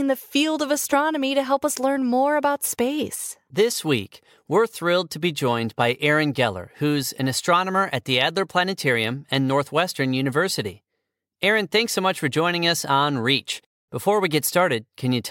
in the field of astronomy to help us learn more about space. This week, we're thrilled to be joined by Aaron Geller, who's an astronomer at the Adler Planetarium and Northwestern University. Aaron, thanks so much for joining us on Reach. Before we get started, can you